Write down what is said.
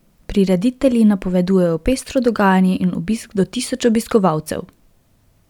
Prireditelji napovedujejo pestro dogajanje in obisk do tisoč obiskovalcev.